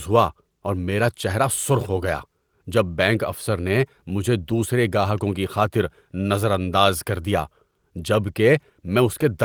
ہوا اور میرا چہرہ سرخ ہو گیا جب بینک افسر نے مجھے دوسرے گاہکوں کی خاطر نظر انداز کر دیا جبکہ میں اس کے